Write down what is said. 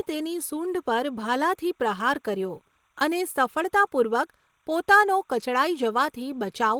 તેની સૂંઢ પર ભાલાથી પ્રહાર કર્યો અને સફળતાપૂર્વક પોતાનો કચડાઈ જવાથી બચાવ